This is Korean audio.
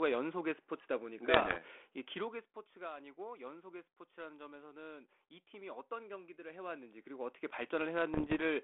연속의 스포츠다 보니까 기록의 스포츠가 아니고 연속의 스포츠라는 점에서는 이 팀이 어떤 경기들을 해왔는지 그리고 어떻게 발전을 해왔는지를